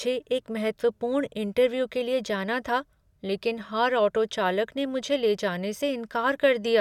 एक महत्वपूर्ण इंटर्व्यू के लिए जाना था लेकिन हर ऑटो चालक ने मुझे ले जाने से इनकार कर दिया।